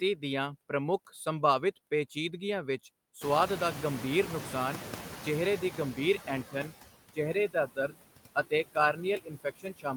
ਦੀਆਂ ਪ੍ਰਮੁੱਖ ਸੰਭਾਵਿਤ ਪੇਚੀਦਗੀਆਂ ਵਿੱਚ ਸੁਆਦ ਦਾ ਗੰਭੀਰ ਨੁਕਸਾਨ, ਚਿਹਰੇ ਦੀ ਗੰਭੀਰ ਐਂਠਨ, ਚਿਹਰੇ ਦਾ ਦਰਦ ਅਤੇ ਕਾਰਨੀਅਲ ਇਨਫੈਕਸ਼ਨ ਸ਼ਾਮਲ ਹਨ।